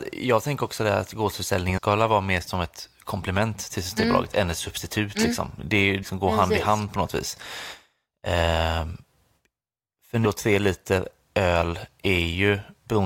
jag tänker också det att gårdsförsäljningen ska vara mer som ett komplement till Systembolaget mm. än ett substitut. Mm. Liksom. Det, det liksom gå Precis. hand i hand på något vis. Eh, för då tre liter öl är ju beroende